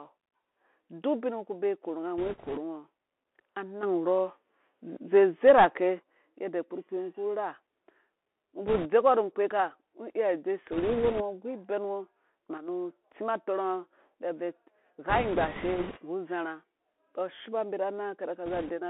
duk ubinngo kubee ikorunga ungo ikorungo anang urhɔ zezerake yede kpurkpi ungo ki irha ungo uba udzekɔ ru unkpeka ungo iya dze usorii iyorngo igu ibɛn ungo manu utsim atorha ngo ubvui ugha ingbaashe nggu uzarha umbɔ ashiba umbi ra anang akɛrɛ shiba umbi ra anang akɛrɛ ka za adena na